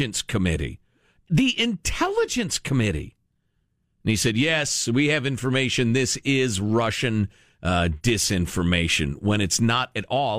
Committee the Intelligence Committee. And he said, Yes, we have information. This is Russian uh, disinformation when it's not at all.